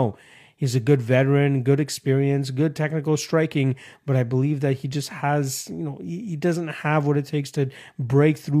know. He's a good veteran, good experience, good technical striking, but I believe that he just has, you know, he doesn't have what it takes to break through